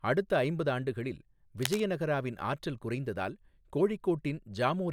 அடுத்த ஐம்பது ஆண்டுகளில் விஜயநகராவின் ஆற்றல் குறைந்ததால், கோழிக்கோட்டின் ஜாமோரின்